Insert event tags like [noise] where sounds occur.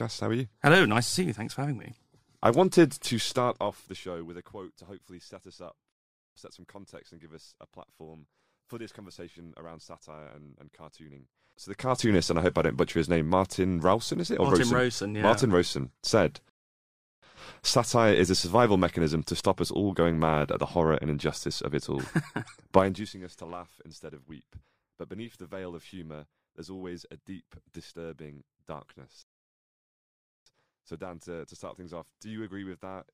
How are you? Hello, nice to see you. Thanks for having me. I wanted to start off the show with a quote to hopefully set us up, set some context, and give us a platform for this conversation around satire and, and cartooning. So, the cartoonist, and I hope I don't butcher his name, Martin Rowson, is it? Or Martin Rowson, yeah. Martin Rowson said, Satire is a survival mechanism to stop us all going mad at the horror and injustice of it all [laughs] by inducing us to laugh instead of weep but beneath the veil of humour, there's always a deep, disturbing darkness. So, Dan, to, to start things off, do you agree with that?